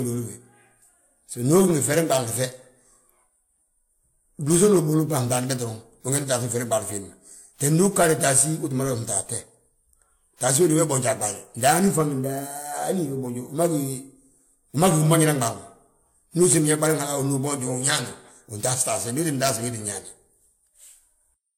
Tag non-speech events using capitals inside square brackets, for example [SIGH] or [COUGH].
uduulu wi [UNINTELLIGIBLE] Bluusu bluusini a ferin ɓaale, fiindi ma. Tee nduu ggaadi taasi, utin mada ntaaste, taasi uduulu we booje a ɓaale, ndaani faŋ ndaani, [UNINTELLIGIBLE] wi ma wi gí, wi maa wi ggí mboonjinan ɓaali ma. Ndu usiim biyaa ɓaali hala ahondi uboonju uñaanu, win taas taase, ndi bii ttin taas wi gii ttin ñaani.